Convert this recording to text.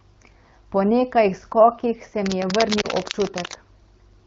Po nekaj skokih se mi je vrnil občutek.